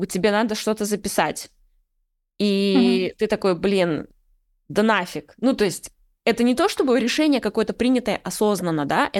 бы тебе надо что-то записать. И угу. ты такой, блин, да нафиг. Ну, то есть это не то, чтобы решение какое-то принятое осознанно, да,